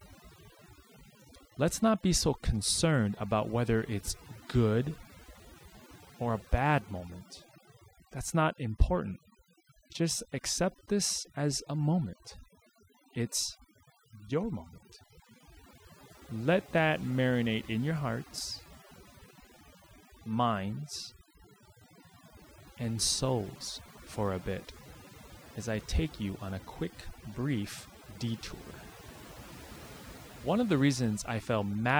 Let's not be so concerned about whether it's good or a bad moment. That's not important. Just accept this as a moment. It's your moment. Let that marinate in your hearts, minds, and souls for a bit as I take you on a quick, brief detour. One of the reasons I fell madly